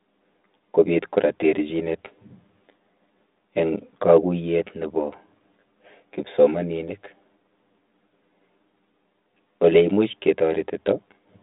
kopit kora terchinet eng kaguiyet kora nepo kipsomaninik. Oleimuch ketoretito